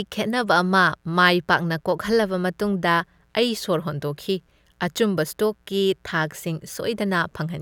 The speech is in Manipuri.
ꯈꯦꯠꯅꯕ ꯑꯃ ꯃꯥꯏ ꯄꯥꯛꯅ ꯀꯣꯛꯍꯜꯂꯕ ꯃꯇꯨꯡꯗ ꯑꯩ ꯁꯣꯔ ꯍꯣꯟꯗꯣꯛꯈꯤ, ꯑꯆꯨꯝꯕ ꯁ꯭ꯇꯣꯛꯀꯤ ꯊꯥꯛꯁꯤꯡ ꯁꯣꯏꯗꯅ ꯐꯪꯍꯟꯈꯤ꯫